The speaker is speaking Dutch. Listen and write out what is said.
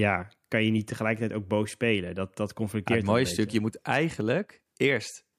ja, kan je niet tegelijkertijd ook boos spelen. Dat, dat conflicteert. Mooi het mooie stuk, je moet eigenlijk eerst